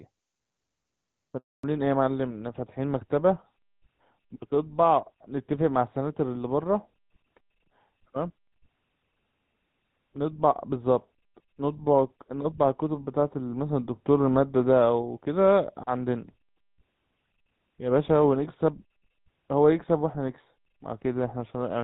فنقوم عاملين ايه يا معلم إن فاتحين مكتبة بتطبع نتفق مع السناتر اللي بره تمام نطبع بالظبط نطبع نطبع الكتب بتاعة ال- مثلا الدكتور المادة ده او كده عندنا يا باشا ونكسب هو يكسب واحنا نكسب مع كده احنا مش هن- يعني